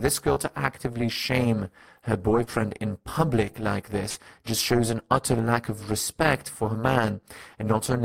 this girl to actively shame her boyfriend in public like this just shows an utter lack of respect for her man. And not only